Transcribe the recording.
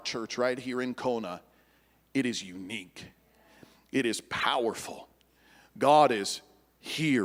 church right here in Kona, it is unique. It is powerful. God is here.